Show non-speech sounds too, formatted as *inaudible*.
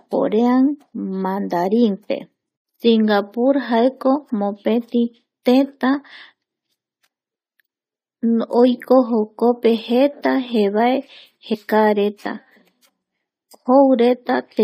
singaporean *noise* mandarinpe, Singapur jaeko mopeti tëtä oiko. *hesitation* jokope *noise* jeta jevae jekaareta *noise* joureta